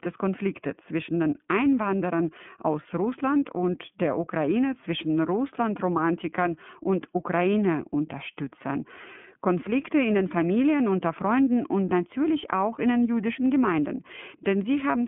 es Konflikte zwischen den Einwanderern aus Russland und der Ukraine, zwischen Russland-Romantikern und Ukraine-Unterstützern. Konflikte in den Familien, unter Freunden und natürlich auch in den jüdischen Gemeinden. Denn sie haben